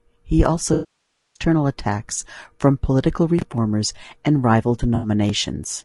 He also external attacks from political reformers and rival denominations.